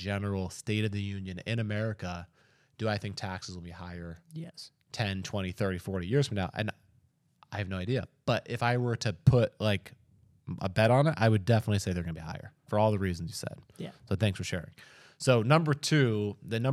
general state of the union in America. Do I think taxes will be higher? Yes. 10, 20, 30, 40 years from now. And I have no idea. But if I were to put like a bet on it, I would definitely say they're going to be higher for all the reasons you said. Yeah. So thanks for sharing. So, number two, the number